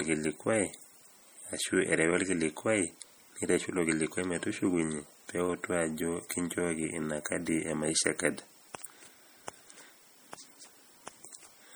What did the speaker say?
orkilikuai ashu erewi orkilikuai nireshu ilo kilikuai metushukunyie pewutu ajo kinchooki ina kadi e maisha card.